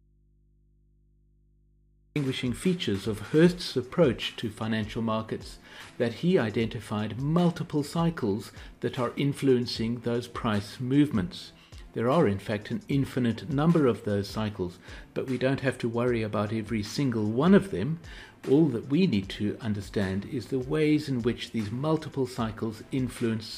distinguishing features of Hurst's approach to financial markets that he identified multiple cycles that are influencing those price movements. There are in fact an infinite number of those cycles, but we don't have to worry about every single one of them. All that we need to understand is the ways in which these multiple cycles influence